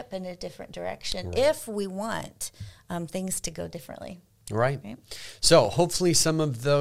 in a different direction right. if we want um, things to go differently Right. So, hopefully, some of